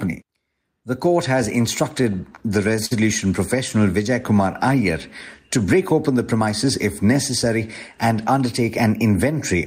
The court has instructed the resolution professional Vijay Kumar Iyer to break open the premises if necessary and undertake an inventory